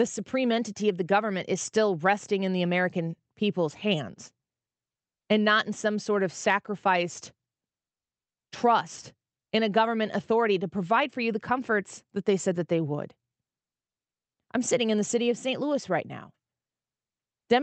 supreme entity of the government is still resting in the American people's hands and not in some sort of sacrificed trust in a government authority to provide for you the comforts that they said that they would. I'm sitting in the city of St. Louis right now.